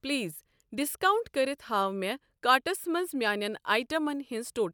please discount کٔرِتھ ہاو مےٚ کارٹس منٛز میانٮ۪ن آیٹمَن ہٕنٛز ٹوٹل